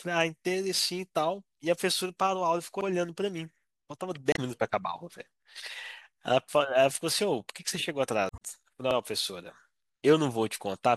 falei, ah, entrei assim e tal. E a professora parou a aula e ficou olhando pra mim. Faltava dez minutos pra acabar a aula, velho. Ela, fa- ela ficou assim, ô, por que que você chegou atrasado? Eu falei, não, professora, eu não vou te contar